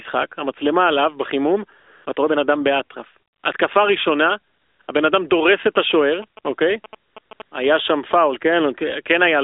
למשחק, המצלמה עליו, בחימום, ואתה רואה בן אדם באטרף. התקפה ראשונה, הבן אדם דורס את השוער, אוקיי? היה שם פאול, כן, כן היה,